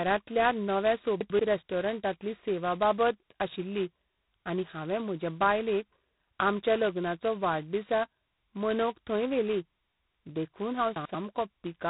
अड्यारांतल्या नव्या सोबीत रॅस्टोरंटांतली सेवा बाबत आशिल्ली आनी हांवें म्हजे बायलेक आमच्या लग्नाचो वाडदिसा मनवंक थंय व्हेली, देखून हांव सामको पिकार